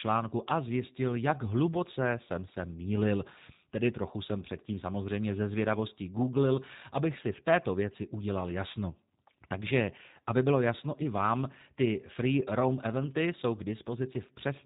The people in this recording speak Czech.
článku a zjistil, jak hluboce jsem se mýlil. Tedy trochu jsem předtím samozřejmě ze zvědavosti googlil, abych si v této věci udělal jasno. Takže, aby bylo jasno i vám, ty free roam eventy jsou k dispozici v přesně